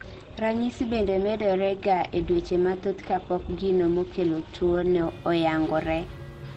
Ranyisi bende medore ga e dweche mathoth kapok gino mokelo tuo no yangore